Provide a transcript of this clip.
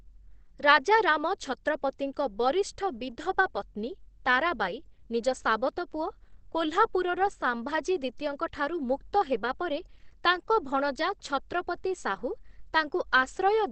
ରାଜାରାମ ଛତ୍ରପତିଙ୍କ ବରିଷ୍ଠ ବିଧବା ପତ୍ନୀ ତାରାବାଈ ନିଜ ସାବତପୁଅ, କୋଲ୍ହାପୁରର ସାମ୍ଭାଜୀ ଦ୍ଵିତୀୟଙ୍କ ଠାରୁ ମୁକ୍ତ ହେବାପରେ, ତାଙ୍କ ଭଣଜା ଛତ୍ରପତି ସାହୁ ତାଙ୍କୁ ଆଶ୍ରୟ